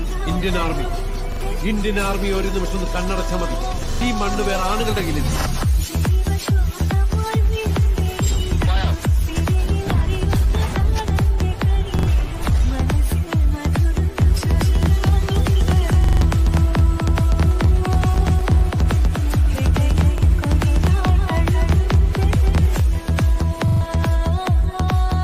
Indian army Indian army ഒരു നിമിഷം കണ്ണടച്ച മതി ഈ മണ്ണ് വേറെ ആണുകളുടെ കയ്യിലില്ല